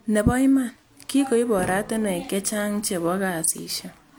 Nebo iman, kikoib oratinwek che chang chebo kasishek